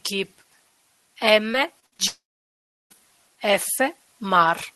Equipe m. g. f. mar.